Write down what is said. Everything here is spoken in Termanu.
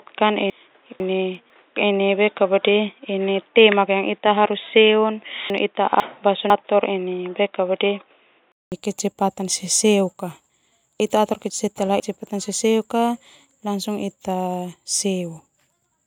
temak ita harus seu ita atur kecepatan seseuk.